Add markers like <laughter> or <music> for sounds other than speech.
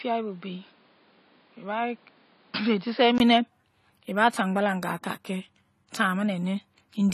fiyaibo bein eba <noise> edisemine eba atagba la anga ki ta minene